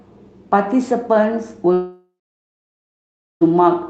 participants will mark